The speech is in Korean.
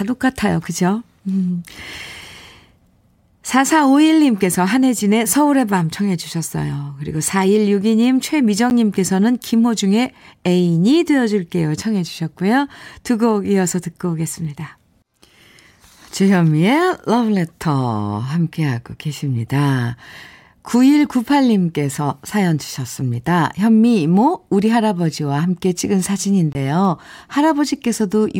똑같아요. 그죠? 음. 4451님께서 한혜진의 서울의 밤 청해 주셨어요. 그리고 4162님, 최미정님께서는 김호중의 애인이 되어줄게요 청해 주셨고요. 두 곡 이어서 듣고 오겠습니다. 주현미의 러브레터 함께하고 계십니다. 9198님께서 사연 주셨습니다. 현미 이모, 우리 할아버지와 함께 찍은 사진인데요. 할아버지께서도